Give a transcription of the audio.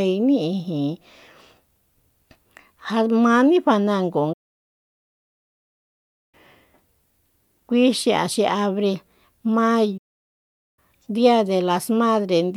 kjuení ijin ja mání fanango kuí xi'a xi abril mayo dia de las madres